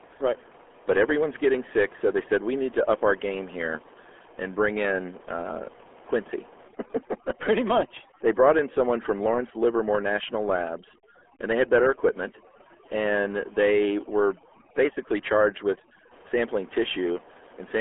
Right. But everyone's getting sick. So they said, we need to up our game here and bring in uh, Quincy. Pretty much. They brought in someone from Lawrence Livermore National Labs and they had better equipment, and they were basically charged with sampling tissue and